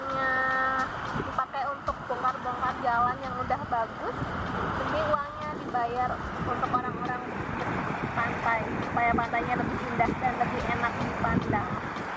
dipakai untuk bongkar-bongkar jalan yang udah bagus lebih uangnya dibayar untuk orang-orang pantai supaya pantainya lebih indah dan lebih enak dipandang